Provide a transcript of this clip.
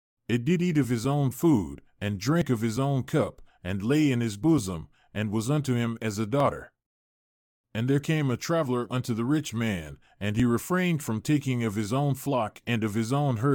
It did eat of his own food, and drank of his own cup, and lay in his bosom, and was unto him as a daughter. And there came a traveller unto the rich man, and he refrained from taking of his own flock and of his own herd